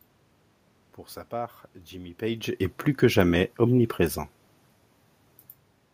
Pour sa part, Jimmy Page est plus que jamais omniprésent.